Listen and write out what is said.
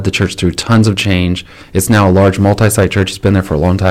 the church through tons of change. It's now a large multi-site church. he has been there for a long time,